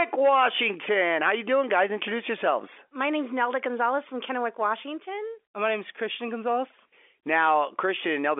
Washington. How you doing, guys? Introduce yourselves. My name's Nelda Gonzalez from Kennewick, Washington. Uh, my name's Christian Gonzalez. Now, Christian and Nelda,